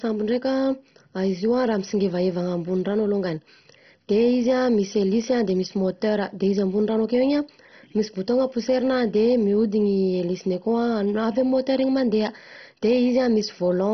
sambo ndreka an, izy io an raha misingevahevana ambony rano alongany, de izy an mlisy helisy an de misy môtera de izy ambony rano akeo iny an, misy botogna poserina de mihodina i helisiny akao an, avy amin'ny môtera iny mandeha, de izy an misy volant